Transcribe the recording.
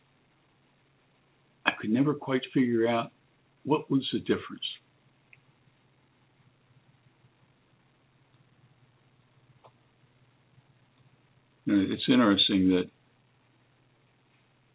could never quite figure out what was the difference. You know, it's interesting that